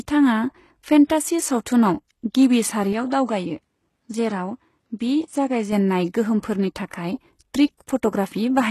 बिथाङा फेन्तासी सावथुनआव गिबि सारिआव दावगायो, जेराव बि जागायजेननाय गोहोमफोरनि थाखाय ट्रिक फ'ट'ग्राफी